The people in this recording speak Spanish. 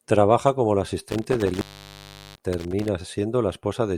Trabaja como la asistente siendo la esposa de